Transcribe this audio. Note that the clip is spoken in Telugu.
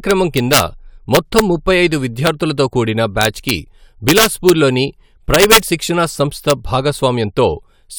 కార్యక్రమం కింద మొత్తం ముప్పై ఐదు విద్యార్ధులతో కూడిన బ్యాచ్కి బిలాస్పూర్లోని ప్రైవేటు శిక్షణా సంస్థ భాగస్వామ్యంతో